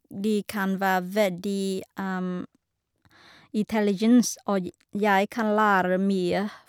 de kan være veldig intelligens, og j jeg kan lære mye